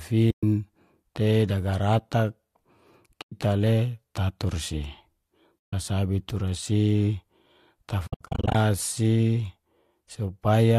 dagafin te dagaratak, kita le ta atur si. Tasabi tura si, tafakalas si, supaya